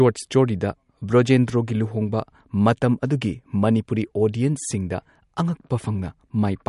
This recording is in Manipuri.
ꯁ꯭ꯇꯣꯔꯤꯗ ꯕ꯭ꯔꯣꯖꯦꯟꯗ꯭ꯔꯣꯒꯤ ꯂꯨꯍꯣꯡꯕ ꯃꯇꯝ ꯑꯗꯨꯒꯤ ꯃꯅꯤꯄꯨꯔꯤ ꯑꯣꯗꯤꯌꯟꯁꯁꯤꯡꯗ ꯑꯉꯛꯄ ꯐꯪꯅ ꯃꯥꯏ